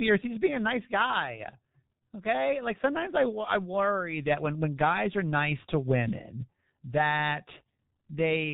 or is he just being a nice guy? Okay. Like sometimes I, I worry that when, when guys are nice to women, that they